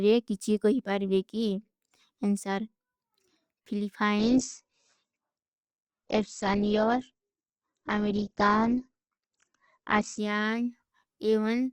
କିଚୀ କୋ ହିପାର ଵେକୀ ଅଂଚାର ଫିଲିଫାଇନ୍ସ ଏଫସାନିଯର ଅମେରୀକାନ ଆସ୍ଯାନ ଏଵନ